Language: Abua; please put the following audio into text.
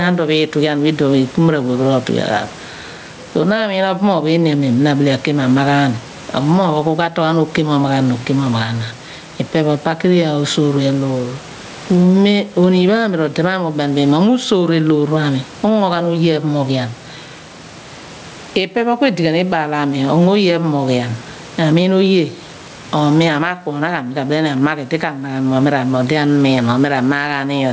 nighaani i depho epul ikumara wepho rꞌe toghabo. So ma ken a miin obumoopho na ka kemni abile amaghaani mi ka tooghan okem omagha na okum omaghana. Ku pakiri osoromia loor pho me momi ongo oye ephomoghian ipepho ku edi ghabo siim a loor pha mi, mi a miin oye ku miin magh ku onagham mo mi ro magh ghen ayodi.